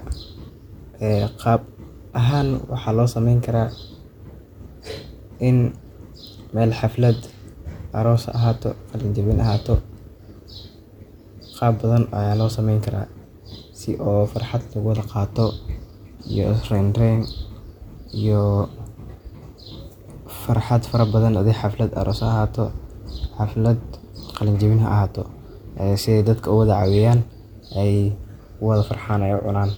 ee qaab ahaan waxaa loo sameyn karaa in meel xaflad arroso ahaato, qalinjibin ahaato. Qaab badan ayaa loo sameyn karaa si oo farxad lagugu dhaqaato iyo reen reen iyo farxad farab badan haddii xaflad arroso ahaato, xaflad qalinjibin ahaato. Isagoo dadka ula cabayaan ay waada farxaanayso cunaan.